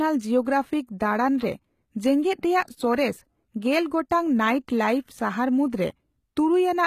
Geographic ᱫᱟᱲᱟᱱᱨᱮ ᱡᱮᱸᱜᱮᱫ ᱨᱮᱭᱟᱜ ᱥᱚᱨᱮᱥ ᱜᱮᱞ ᱜᱚᱴᱟᱝ ᱱᱟᱹᱭᱤᱴ ᱞᱟᱹᱭᱤᱯᱷ ᱥᱟᱦᱟᱨ ᱢᱩᱫᱽᱨᱮ ᱛᱩᱨᱩᱭ ᱟᱱᱟᱜ